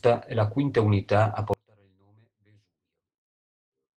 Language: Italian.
è la quinta unità a portare